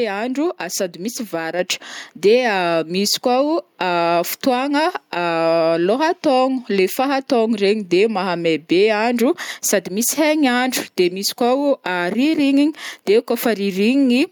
andro sady misy varatra, de misy koa o fotoagna lôhataogno leha fahataogno regny de mahamay be andro sady misy haign'andro, de misy koa o rirignigny de kaofa rirignigny